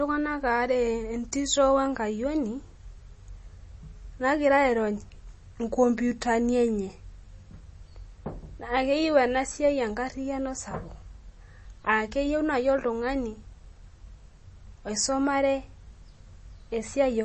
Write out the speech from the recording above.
ltunganak aare entito wenkayioni ogira airony inkomputani enye, aa keyieu nai oltungani oisumaee esiai